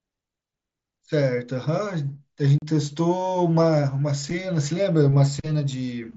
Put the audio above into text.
certo, aham. A gente testou uma, uma cena, se lembra? Uma cena de,